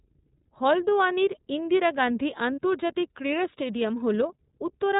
হলদওয়ানির ইন্দিরা গান্ধী আন্তর্জাতিক ক্রীড়া স্টেডিয়াম হল উত্তরাখণ্ড